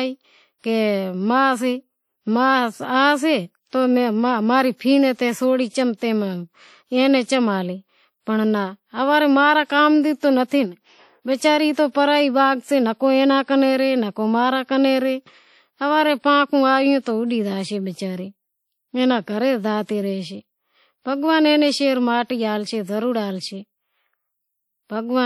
کہ ماں سے ماں آسے تو ماں نی تھی ناں سوڑی چم ٹیم ایناں چم آلیں، ای وچاری پرایو بھاگ سے نکو اینا کنے رہے نکو ماں رے کنیں رہے ہوارے پاکھوں آیوں تو اوڈی زاشے وچاری، بھگوان اینو